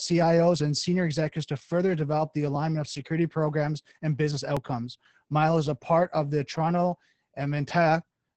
CIOs, and senior executives to further develop the alignment of security programs and business outcomes. Melo is a part of the Toronto Evanta